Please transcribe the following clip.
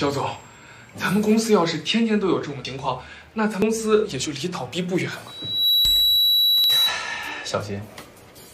焦总，咱们公司要是天天都有这种情况，那咱公司也就离倒闭不远了。小心。